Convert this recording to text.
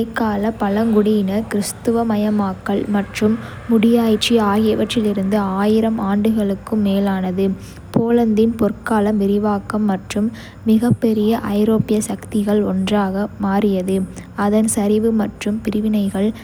இடைக்கால பழங்குடியினர், கிறிஸ்தவமயமாக்கல் மற்றும் முடியாட்சி ஆகியவற்றிலிருந்து ஆயிரம் ஆண்டுகளுக்கும் மேலானது; போலந்தின் பொற்காலம், விரிவாக்கம் மற்றும் மிகப்பெரிய ஐரோப்பிய சக்திகளில் ஒன்றாக மாறியது. அதன் சரிவு மற்றும் பிரிவினைகள்,